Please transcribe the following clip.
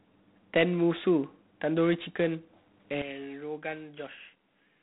Tenmusu Tandoori Chicken and Rogan Josh